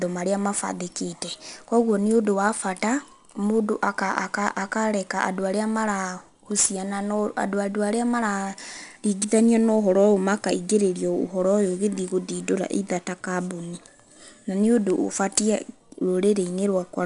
marĩa mabandĩkĩte. Kwoguo nĩ ũndũ wabata mũndũ aka aka akareka andũ arĩa mara husiana na andũ arĩa mara ringĩthanio na ũhoro ũyũ makaingĩrio ũhoro ũyũ ũgĩthiĩ gũthindũria either ta kambũni, na nĩ ũndũ ũbatiĩ rũrĩrĩ-inĩ rwakwa